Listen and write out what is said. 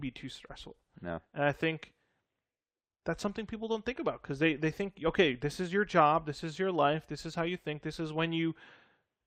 be too stressful. Yeah. And I think that's something people don't think about because they, they think, okay, this is your job, this is your life, this is how you think, this is when you